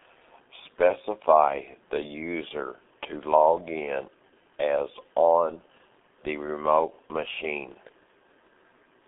Specify the user to log in as on the remote machine.